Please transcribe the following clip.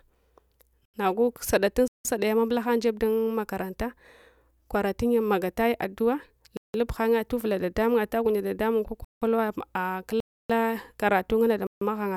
nagu sadetun sadaye mamlahan jeb dun makaranta kwaratunya magatayun addu’a lubhanye atuvula ɗaɗamung atagunya ɗaɗamung kwakwalowa kula karatungana damshanga